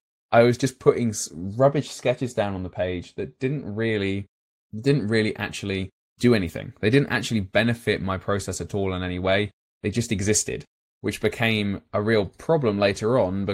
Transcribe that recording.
I was just putting rubbish sketches down on the page that didn't really didn't really actually do anything. They didn't actually benefit my process at all in any way. They just existed, which became a real problem later on